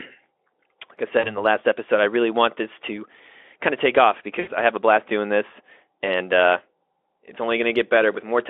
I said last episode, I really want this to kind of take off because I have a blast doing this, and uh, it's only going to get better with more